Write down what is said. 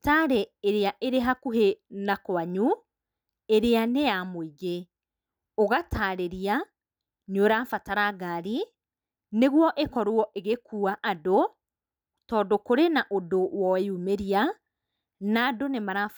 thibitarĩ ĩrĩa ĩrĩ hakuhĩ na kwanyu, ĩrĩa nĩ ya mwĩingĩ, ũgatarĩria, nĩ ũrabatara ngari, nĩguo ĩkorwo igĩkuwa andũ, tondũ kũrĩ na ũndũ wonyumĩria, nandũ nĩ